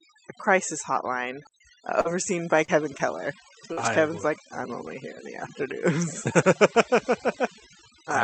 a crisis hotline, uh, overseen by Kevin Keller. To which I Kevin's will... like, "I'm only here in the afternoons." uh, I